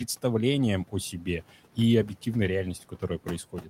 представлением о себе и объективной реальностью, которая происходит.